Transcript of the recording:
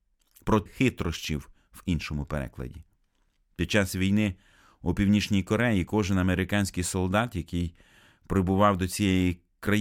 проти хитрощів в іншому перекладі. Під час війни у Північній Кореї кожен американський солдат, який прибував до цієї